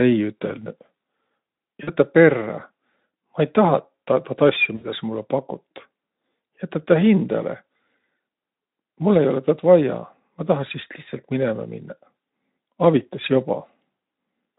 ei ütelnüq. Jätäq perrä! Ma ei tahaq taad asja, midä sa mullõ pakut. Jätäq taa hindäle! Mullõ ei olõq taad vaia. Ma taha siist lihtsält minemä minnäq. Avitas joba.